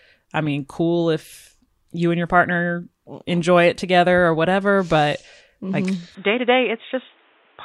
I mean, cool if you and your partner enjoy it together or whatever, but mm-hmm. like day to day, it's just